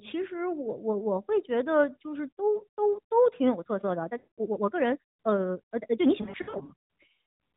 其实我我我会觉得就是都都都挺有特色的，但我我个人，呃呃呃，就你喜欢吃肉吗？